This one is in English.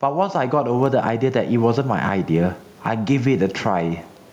but once I got over the idea that it wasn't my idea I gave it a try